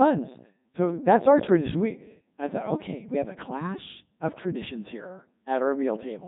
buns. So that's our tradition." We, I thought, okay, we have a clash of traditions here at our meal table,